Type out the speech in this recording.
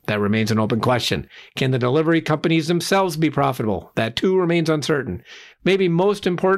That remains an open question. Can the delivery companies themselves be profitable? That too remains uncertain. Maybe most important,